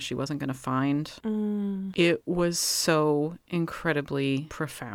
she wasn't going to find. Mm. It was so incredibly profound